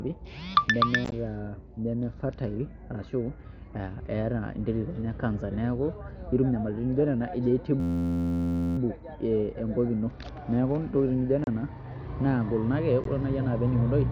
ajo neme fertile ashu, neeku tenimiraki